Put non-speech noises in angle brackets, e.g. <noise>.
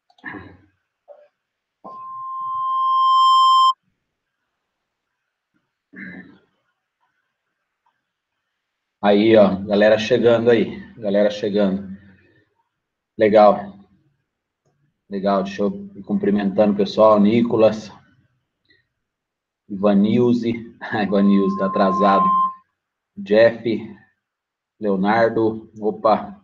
Aí, ó, galera chegando aí, galera chegando. Legal. Legal, deixa eu ir cumprimentando o pessoal, Nicolas, Ivanilze, <laughs> Ivanilze tá atrasado, Jeff, Leonardo, opa,